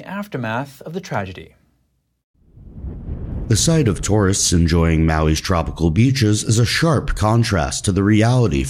aftermath of the tragedy. The sight of tourists enjoying Maui's tropical beaches is a sharp contrast to the reality